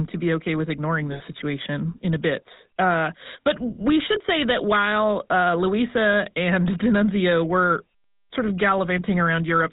to be okay with ignoring this situation in a bit. Uh, but we should say that while uh, Luisa and D'Annunzio were sort of gallivanting around Europe,